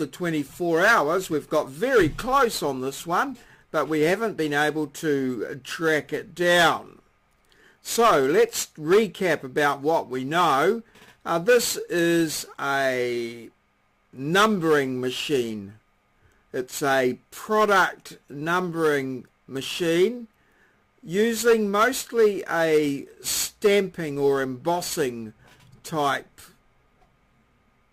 24 hours, we've got very close on this one, but we haven't been able to track it down. So let's recap about what we know. Now this is a numbering machine. It's a product numbering machine using mostly a stamping or embossing type